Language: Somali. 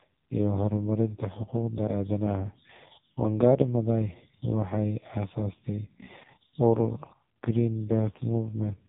iyo horumarinta xuquuqda aadanaha. Wangari Maathai waxay aasaastay ururka Green Belt Movement